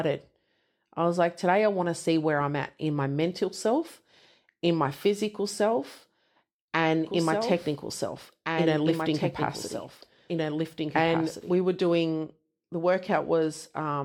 I was like, today I want to see where I'm at in my mental self, in my physical self, and in my technical self in a lifting capacity. And we were doing the workout was um,